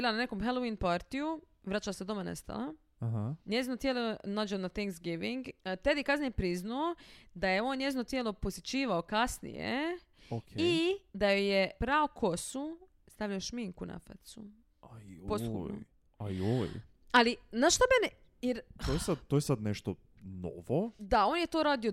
bila na nekom Halloween partiju, vraća se doma nestala. Aha. Njezino tijelo nađe na Thanksgiving. Eh, Teddy kasnije priznao da je on njezino tijelo posjećivao kasnije okay. i da joj je prao kosu stavio šminku na facu. Aj, oj. Ali, znaš što mene jer... To je sad, to je sad nešto novo. Da, on je to radio